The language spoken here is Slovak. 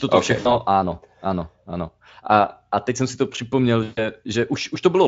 toto okay. všechno, áno, áno, áno. A, a teď jsem si to připomněl, že už, už to bylo